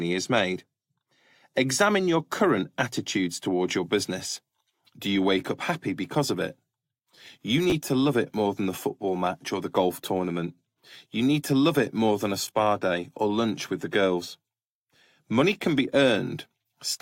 is made. Examine your current attitudes towards your business. Do you wake up happy because of it? You need to love it more than the football match or the golf tournament. You need to love it more than a spa day or lunch with the girls. Money can be earned